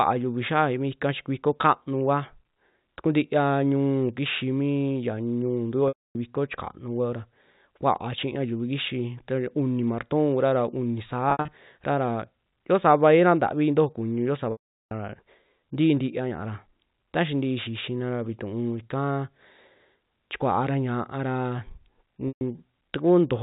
kua'a yuuvi xiaa mi ika chi viko ka'anu kua takuntiaa ñu'u kixi mi ya ñuntu yoo viko chikanu kuao ra kua'a chiña yuvi kixi taa uni marton kura ra uni sa'ara, xioo savai ra ntavi ntojo kuñu yo sava nti'i ntii ña'ara, ta xaa ntii xixina ra vituu kaa kuara ñiara taku ntojo